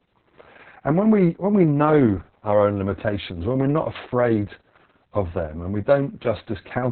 And when we, when we know our own limitations, when we're not afraid of them and we don't just discount